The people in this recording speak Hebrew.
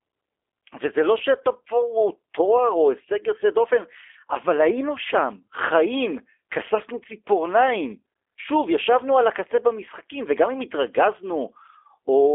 וזה לא שטופ 4 הוא תואר או הישג יוצא דופן אבל היינו שם חיים כססנו ציפורניים שוב ישבנו על הקצה במשחקים וגם אם התרגזנו או,